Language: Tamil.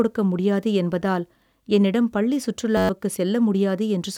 கொடுக்க முடியாது என்பதால் என்னிடம் பள்ளி சுற்றுலாவுக்கு செல்ல முடியாது என்று